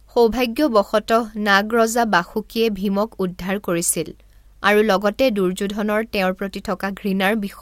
সৌভাগ্যৱশতঃ নাগ ৰজা বাসুকীয়ে ভীমক উদ্ধাৰ কৰিছিল আৰু লগতে দুৰ্যোধনৰ তেওঁৰ প্ৰতি থকা ঘৃণাৰ